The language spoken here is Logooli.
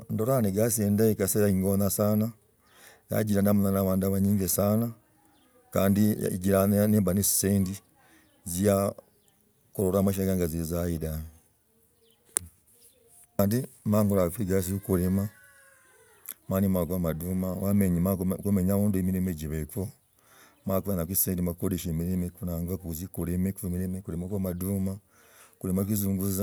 ndoraa ni egasi endahi kasi yaingonya sana. Yakira ndamanyana na abandu abanyinji sana kandi yajira nimba ne ishisendi tzia kurora amaisha kanje kazizaa ena tawe, kandi emara ekorako egasi yobukulima mala nimako amaduma, kumenyaa aundi mulima jibeeku mala kvenyaku tsisendi makukudisha mirima isnangwa kutzie kurime kurimzko amaduma kulimiko ezinyutza,